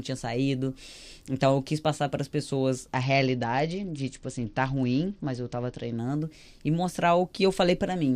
tinha saído. Então eu quis passar para as pessoas a realidade de tipo assim, tá ruim, mas eu tava treinando e mostrar o que eu falei para mim,